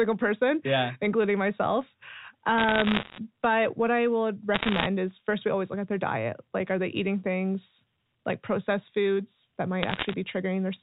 single person. Yeah. Including myself. Um, but what I will recommend is first we always look at their diet. Like, are they eating things like processed foods that might actually be triggering their